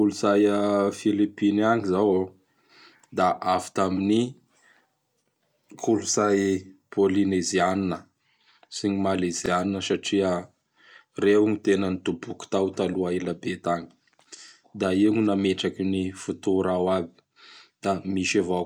kolotsay a Filipiny agny zao o! Da avy tamin'ny kolotsay Pôlinezianina sy gn ny Malezianina satria reo gn tena nitoboky tao taloa ela be tagny. Da io gn nametraky gny fotora ao aby. Da misy avao